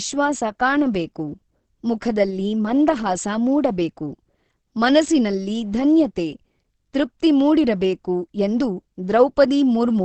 ವಿಶ್ವಾಸ ಕಾಣಬೇಕು, ಮುಖದಲ್ಲಿ ಮಂದಹಾಸ ಮೂಡಬೇಕು, ಮನಸಿನಲ್ಲಿ ಧನ್ಯತೆ, ತೃಪ್ತಿ ಮೂಡಿರಬೇಕು ಎಂದು ದ್ರೌಪದಿ ಮುರ್ಮು